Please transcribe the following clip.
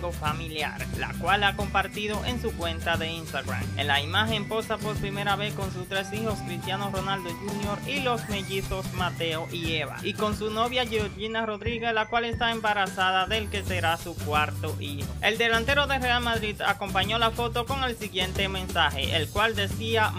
familiar, la cual ha compartido en su cuenta de Instagram. En la imagen posa por primera vez con sus tres hijos Cristiano Ronaldo Jr. y los mellizos Mateo y Eva. Y con su novia Georgina Rodríguez, la cual está embarazada del que será su cuarto hijo. El delantero de Madrid acompañó la foto con el siguiente mensaje, el cual decía